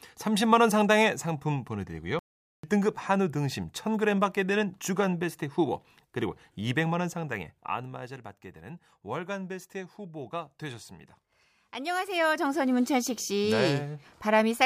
30만 원 상당의 상품 보내드리고요. 1등급 한우 등심 1,000g 받게 되는 주간 베스트 후보 그리고 200만 원 상당의 안마자를 받게 되는 월간 베스트 후보가 되셨습니다. 안녕하세요, 정선이 문찬식 씨. 네. 바람이